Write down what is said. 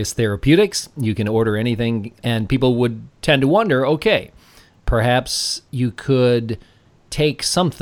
therapeutics. You can order anything, and people would tend to wonder okay, perhaps you could take something